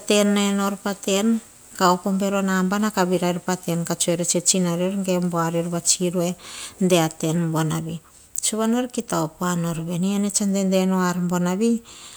ten enor pah tem kah op oh bero namba kat kat virair pah ten. Tse, er tse tsinarion, ge bua riok de a ten buanavi sova nor kita op voanor vene, ene sah dedenu ar buanavi,